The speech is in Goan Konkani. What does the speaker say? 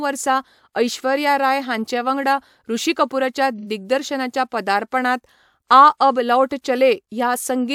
वर्सा ऐश्वर्या राय हांचे वांगडा ऋषि कपूराच्या दिग्दर्शनाच्या पदार्पणांत 'आ अब लौट चलें' ह्या संगीत